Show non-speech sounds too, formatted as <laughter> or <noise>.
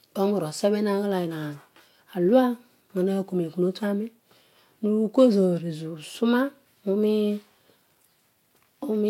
pani oru osebh enaan ogholl enaan alua bho ana na koor me ghunotuani anukoor ezoor ezoor usuna <hesitation> uni unim